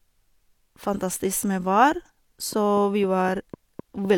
Fanastisk med vær, så vi var